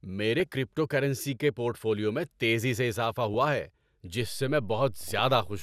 میرے کریپٹوکرنسی کے portfolio میں تیزی سے اضافہ ہوا ہے جس سے میں بہت زیادہ خوش